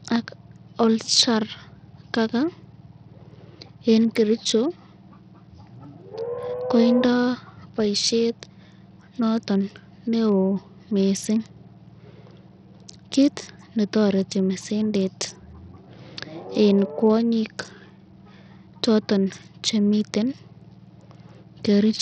ak oljarkaka eng kericho koindo boisyet noton neo mising, kit netoreti mesendet eng kwanyik choton chemiten kericho,